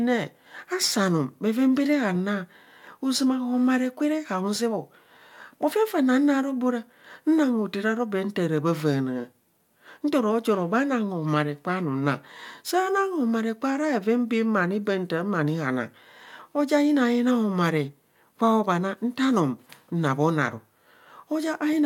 ne asi anum bhen bene haanaa. ozama homare kwene haa uzebo bhoven nss ro bee ora, naang hothere aro khe nta ra bha vaana, nti ro jo